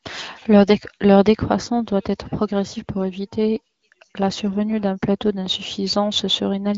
Leur décroissance doit être progressive pour éviter la survenue d'un tableau d'insuffisance surrénalienne.